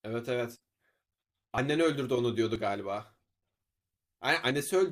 Evet evet. Annen öldürdü onu diyordu galiba. A- Annesi